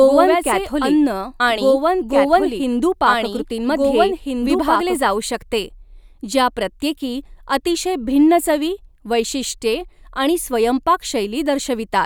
गोव्याचे अन्न Goan Catholic आणि गोवन हिंदू पाककृतींमध्ये विभागले जाऊ शकते, ज्या प्रत्येकी अतिशय भिन्न चवी, वैशिष्ट्ये आणि स्वयंपाक शैली दर्शवितात.